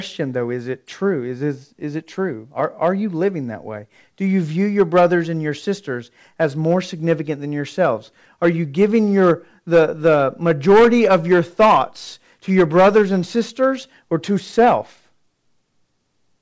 question, though, is it true? Is, is, is it true? Are, are you living that way? Do you view your brothers and your sisters as more significant than yourselves? Are you giving your, the, the majority of your thoughts to your brothers and sisters or to self?